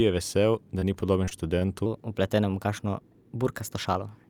je vesel, da ni podoben študentu, vpletenemu v kakšno burkasto šalo.